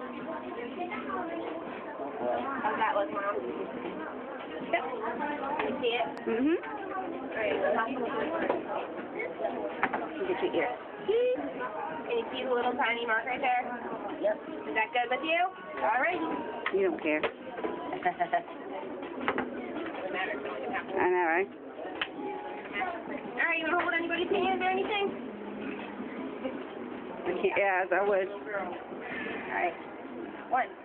How's that look, Mom? Yep. You see it? Mm-hmm. Great. Look at your ear. Can you see the little tiny mark right there? Yep. Is that good with you? All right. You don't care. I know, right? All right, you want to hold it? cute. Yes, I would. All right. One,